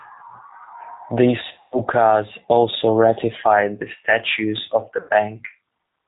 This ukaz also ratified the Statues of the bank.